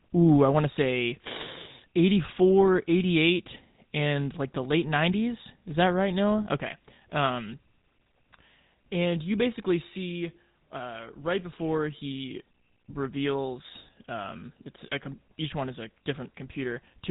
ooh, I want to say 84, 88 and like the late 90s. Is that right, Noah? Okay. Um and you basically see uh, right before he reveals um, it's a com- each one is a different computer to